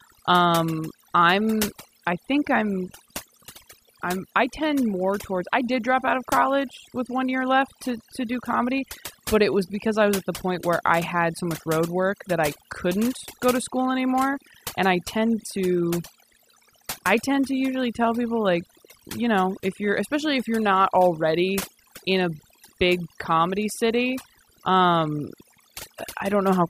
Um, I'm I think I'm I'm I tend more towards I did drop out of college with one year left to to do comedy, but it was because I was at the point where I had so much road work that I couldn't go to school anymore, and I tend to I tend to usually tell people like, you know, if you're especially if you're not already in a big comedy city, um I don't know how